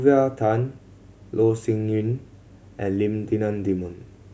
Tan Loh Sin Yun and Lim Denan Denon